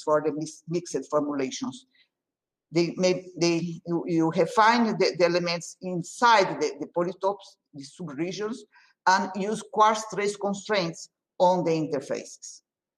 for the mixed formulations. They may, they, you, you refine the, the elements inside the, the polytopes, the subregions, and use coarse trace constraints on the interfaces.